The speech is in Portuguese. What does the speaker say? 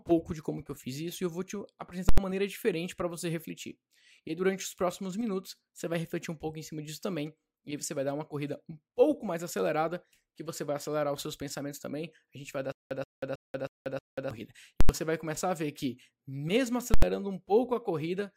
pouco de como que eu fiz isso e eu vou te apresentar maneira diferente para você refletir. E aí, durante os próximos minutos, você vai refletir um pouco em cima disso também. E aí você vai dar uma corrida um pouco mais acelerada, que você vai acelerar os seus pensamentos também. A gente vai dar corrida. E você vai começar a ver que, mesmo acelerando um pouco a corrida,